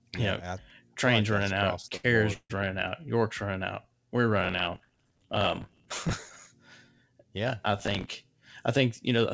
you know, yeah, Trane's like running out, cars running out, York's running out, we're running out. Um, yeah, I think, I think you know, I